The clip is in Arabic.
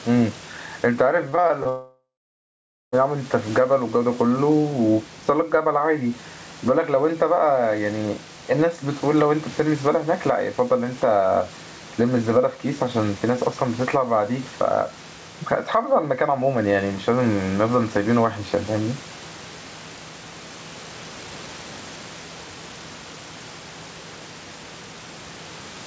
امم انت عارف بقى اللي نعم انت في جبل والجو ده كله وبتصل لك جبل عادي بيقولك لو انت بقى يعني الناس بتقول لو انت بترمي الزبالة هناك لا يفضل ان انت تلم الزبالة في كيس عشان في ناس اصلا بتطلع بعديك فتحافظ على المكان عموما يعني مش لازم نفضل سايبينه وحش يعني فاهمني